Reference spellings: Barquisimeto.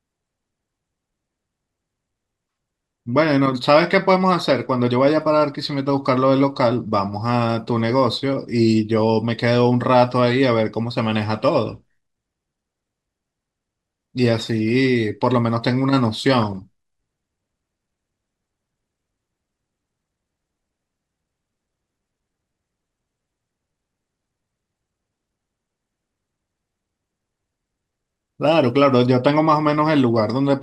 Bueno, ¿sabes qué podemos hacer? Cuando yo vaya para Barquisimeto a buscar lo del local, vamos a tu negocio y yo me quedo un rato ahí a ver cómo se maneja todo. Y así por lo menos tengo una noción. Claro, claro, yo tengo más o menos el lugar donde